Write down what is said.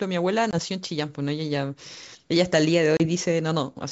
mi abuela nació en Chillán, pues ¿no? ella ya Ella hasta el día de hoy dice no, no, así